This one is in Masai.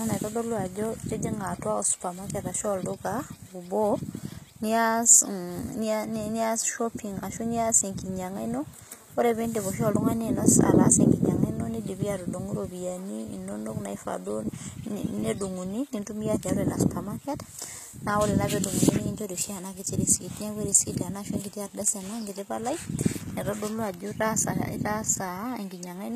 naitodolu itijing'a atua osupamaket ashu olduka obo nias shopping ashu enkinyang'a ino ore piindi oshi oltung'ani enkinyang'a ino nidipi aatudung'u iropiyiani inono naaifaa duoo nedung'uni nintumia tiiatua ina supermarket ,naa ore naa peedung'uni nikinchori oshi ena risiit neeku erisiit ena ashuu enkiti palai naitodolu ajo